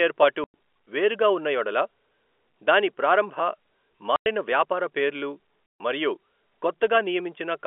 ఏర్పాటు, వేరుగా ఉన్న యెడల దాని ప్రారంభ, మారిన వ్యాపార పేర్లు మరియు కొత్తగా నియమించిన